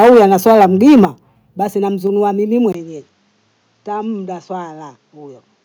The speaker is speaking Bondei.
uyu ana swala mgima basi namzunua mimi mwenye tamda swala uyo